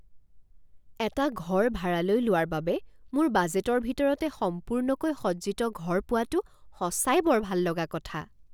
এটা ঘৰ ভাড়ালৈ লোৱাৰ বাবে মোৰ বাজেটৰ ভিতৰতে সম্পূৰ্ণকৈ সজ্জিত ঘৰ পোৱাটো সঁচাই বৰ ভাললগা কথা।